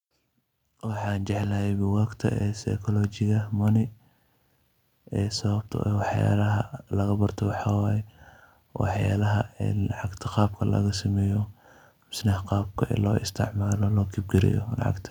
Waxa jeeclahay book kagta ee syscholy jika ee sawabta waxyalaha laga baartoh waxawaye waxyalaha qaabka laga sameeyoh mise qaabka lo isticmaloh lacagta